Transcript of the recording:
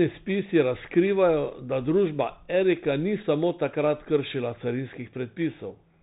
spisi razkrivajo, da družba Erika ni samo takrat kršila carinskih predpisov.